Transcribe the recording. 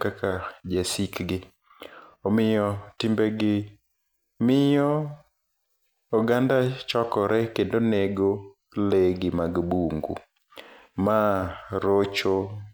kaka jasikgi. Omiyo timbegi miyo oganda chokore kendo nedo lee gi mag bungu. Ma rocho